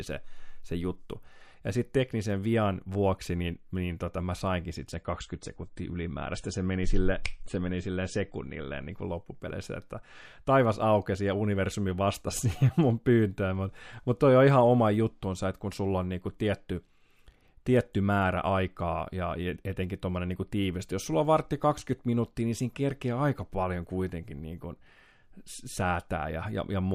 se, se juttu. Ja sitten teknisen vian vuoksi, niin, niin tota, mä sainkin sitten sen 20 sekuntia ylimääräistä. Se meni, sille, se meni silleen sekunnilleen niin kuin loppupeleissä, että taivas aukesi ja universumi vastasi mun pyyntöön. Mutta mut toi on ihan oma juttunsa, että kun sulla on niin kuin tietty, tietty määrä aikaa ja etenkin tuommoinen niin tiivisti. Jos sulla on vartti 20 minuuttia, niin siinä kerkee aika paljon kuitenkin niin kuin säätää ja, ja, ja